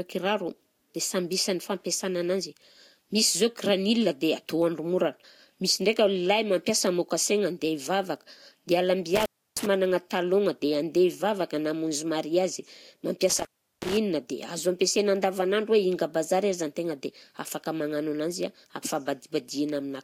kiraro, dia samby isan'ny fampiasana ananjy, misy zao kiranila dia atao andro morana, misy ndraika lelahy mampiasa mocassin-gna andeha hivavaka, dia alam-biavy managna talon-gna dia andeha hivavaka, na hamonjy mariazy, mampiasa ballerine dia azo ampiasaina andavanandro hoe hinga bazary aza an-tegna dia afaka magnano ananjy a ampifabadibadihana aminà